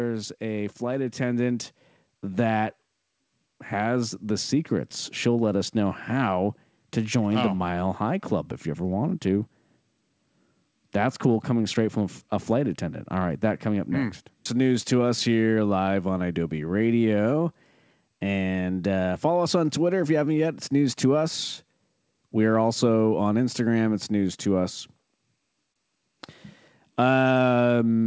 there's a flight attendant that has the secrets. She'll let us know how to join oh. the Mile High Club if you ever wanted to. That's cool, coming straight from a flight attendant. All right, that coming up hmm. next. Mm. It's news to us here live on Adobe Radio. And uh, follow us on Twitter if you haven't yet. It's news to us. We are also on Instagram. It's news to us. Um,